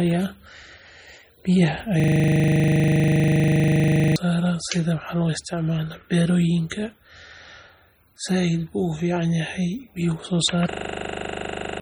biyaha saraya sait ayuu ufican yahay beeraha sait